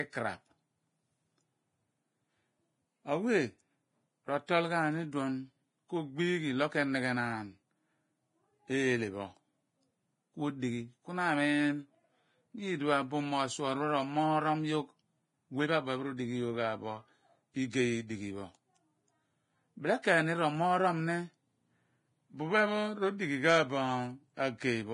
ikraph awe rotoal ghani idoon kogbie ghi ilo benighe naan ellah pho kui dighi namiin abu moor shour pho bue pho udighi bo igey idighi ro moorom bu phe pho udighi bi igeypho